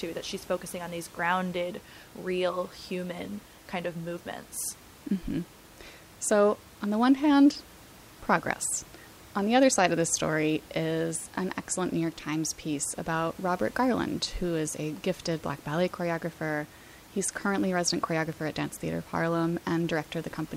to, that she's focusing on these grounded, real, human kind of movements. Mm-hmm. So, on the one hand, progress. On the other side of the story is an excellent New York Times piece about Robert Garland, who is a gifted black ballet choreographer. He's currently resident choreographer at Dance Theater of Harlem and director of the company